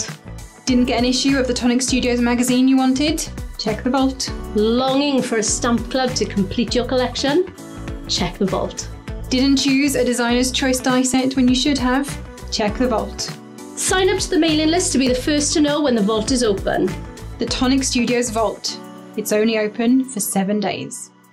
Didn't get an issue of the Tonic Studios magazine you wanted? Check the vault. Longing for a stamp club to complete your collection? Check the vault. Didn't choose a designer's choice die set when you should have? Check the vault. Sign up to the mailing list to be the first to know when the vault is open the Tonic Studios Vault. It's only open for seven days.